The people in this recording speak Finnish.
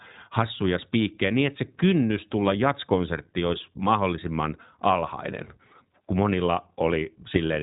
hassuja spiikkejä, niin että se kynnys tulla jatskonsertti olisi mahdollisimman alhainen kun monilla oli silleen,